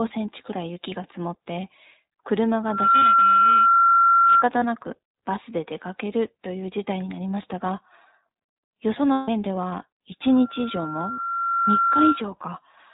センチくらい雪が積もって、車が出せなくなり、仕方なくバスで出かけるという事態になりましたが、よその県では1日以上も3日以上か